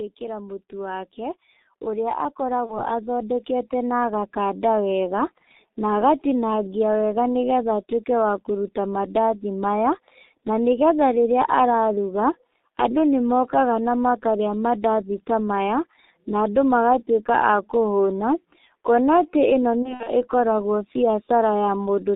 gwĩkĩra mũtu wake, ũrĩa akoragwo athondekete na agakanda wega, na agatinangia wega nĩgetha atuĩke wa kũruta mandathi maya, na nĩgetha rĩrĩa araruga, andũ nĩmokaga na makarĩa mandathi ta maya, na andũ magatuĩka a kũhũna, kuona atĩ ĩno nĩyo ĩkotagwo biacara ya mũndũ